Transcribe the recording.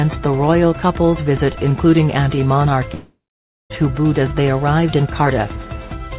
against the royal couple's visit including anti-monarchy who booed as they arrived in Cardiff.